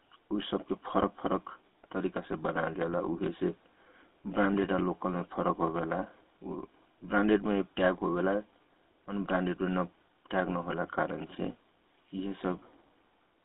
उसबके फरक फरक तरिका छे बनाए जाला उहेसे बान्डेड आलोकल में फरक हो बेला बानडेड मे ट्याग होवेला अनब्रान्डेड ट्याग नहोवेला के कारनछे यिहे सब